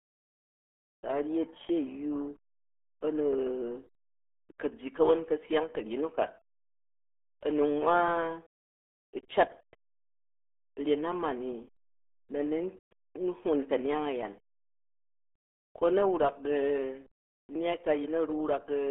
a ryyi a̱tyyi a̱yyu a̱nu, ku̱ a̱ byyi ka̱won ka̱seyang ka̱ryyi nu ka, a nu nwwa cat ryen na ma ni na̱ nun hwwun ka̱neyang a̱yani, ko na wrak u-nnyai ka a̱yin nu a̱ ru wrak